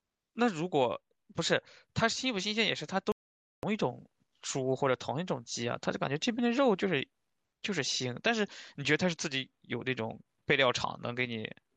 那如果不是它新不新鲜，也是它都同一种猪或者同一种鸡啊，它就感觉这边的肉就是就是腥，但是你觉得它是自己有那种备料厂能给你？